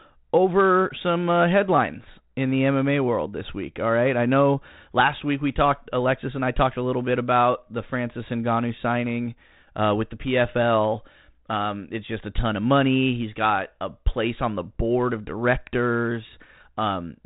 over some uh, headlines in the MMA world this week. All right, I know last week we talked, Alexis and I talked a little bit about the Francis Ngannou signing uh, with the PFL. Um, it's just a ton of money. He's got a place on the board of directors. Um,